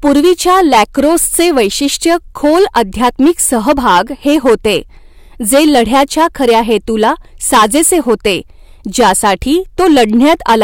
पूर्वीच्या लॅक्रोसचे वैशिष्ट्य खोल आध्यात्मिक सहभाग हे होते, जे लढ्याच्या खऱ्या हेतूला साजेसे होते ज्यासाठी तो लढण्यात आला